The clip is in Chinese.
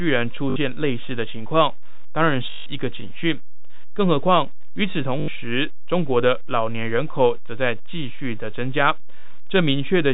然出现类似的情况，当然是一个警讯。更何况，与此同时，中国的老年人口则在继续的增加，这明确的